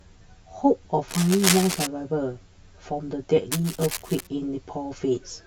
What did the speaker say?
hope of finding more survivors from the deadly earthquake in Nepal fades